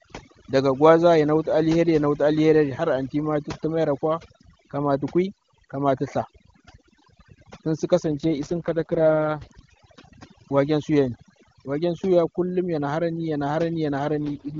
daga gwaza yana wuti alheriya alheriyari har anti mati tu mayene kwa, ka matu kwiieer ka matu thlah. Tun si kasanche isu ka takhira waken suyani. Wa ken suya kullum yana harani yana harani igha